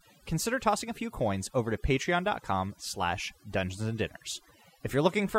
consider tossing a few coins over to patreon.com slash dungeons and dinners. If you're looking for